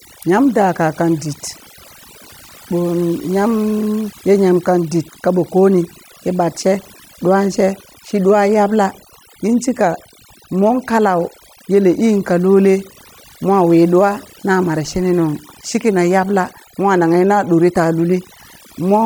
Nyam daka kan dit ɓon ye yam kan dit kaɓon koni ye ɓat she ɗwa she shi ɗwa yabla yinshika monka lau yele ii ka lole mo wi ɗwa na mare shini nung shikina yabla mo nanghe na ɗore ta luli mon